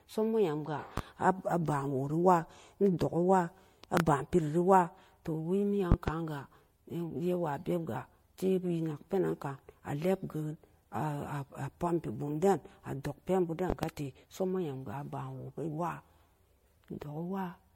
so muyem ga a ba'an woo ree wa'a e doke wa'a a ban peree e wa'a toh wee mian ka ga wee a waa beeb ga sai wee nak penan ka a lep ga'an a pampee boom den a doog penboo den a doog pen boo den ne ka tee so mo'yam ga a baa woo ree wa'a